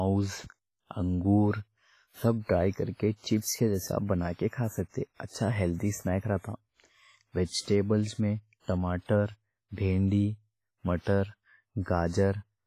موز، انگور سب ڈرائی کر کے چپس کے جیسا بنا کے کھا سکتے اچھا ہیلدی سناک رہتا ویجیٹبلز میں ٹماٹر، بھنڈی، مٹر، گاجر،